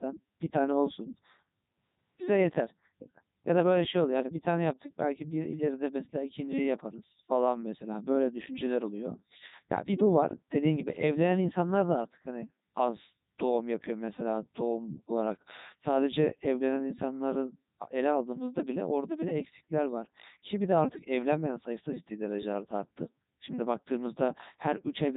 Bir tane olsun. Bize yeter. Ya da böyle şey oluyor. Hani bir tane yaptık belki bir ileride mesela ikinciyi yaparız falan mesela. Böyle düşünceler oluyor. Ya bir bu var. Dediğin gibi evlenen insanlar da artık hani az doğum yapıyor mesela doğum olarak. Sadece evlenen insanları ele aldığımızda bile orada bile eksikler var. Ki bir de artık evlenmeyen sayısı da ciddi derecelerde arttı. Şimdi baktığımızda her üç